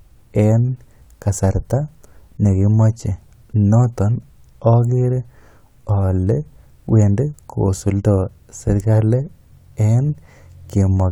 en kasarta nekimoche, noton ogere ole wendi kosuldo serkalit en